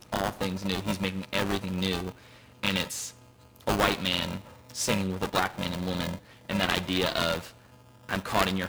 all things new, he's making everything new, and it's a white man singing with a black man and woman, and that idea of I'm caught in your